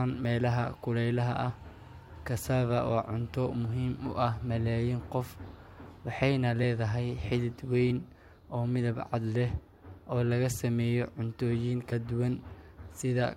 meelaha kuleylaha ah. Cassava waa cunto muhiim u ah malaayiin qof, waxayna leedahay xidid weyn oo midab cad leh oo laga sameeyo cuntooyin kala duwan sida